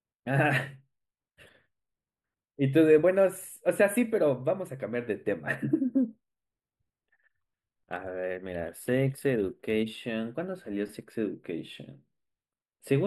Ah, y tú de, bueno, s- o sea, sí, pero vamos a cambiar de tema. A ver, mira, Sex Education. ¿Cuándo salió Sex Education? Según